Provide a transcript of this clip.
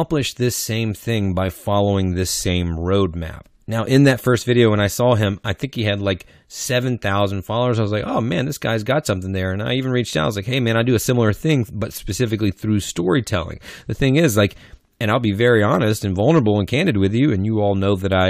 this same thing by following this same roadmap. Now, in that first video, when I saw him, I think he had like 7,000 followers. I was like, oh man, this guy's got something there. And I even reached out. I was like, hey man, I do a similar thing, but specifically through storytelling. The thing is, like, and I'll be very honest and vulnerable and candid with you, and you all know that I